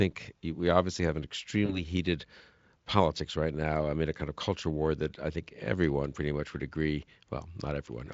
think we obviously have an extremely heated politics right now. I'm in a kind of culture war that I think everyone pretty much would agree well, not everyone,